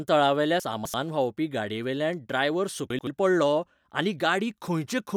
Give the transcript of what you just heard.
विमातळावेल्या सामान व्हांवोवपी गाडयेवेल्यान ड्रायव्हर सकयल पडलो आनी गाडी खंयचे